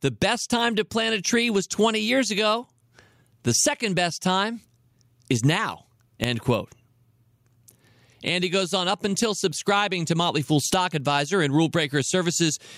The best time to plant a tree was 20 years ago, the second best time is now. End quote. And he goes on up until subscribing to Motley Fool Stock Advisor and Rule Breaker Services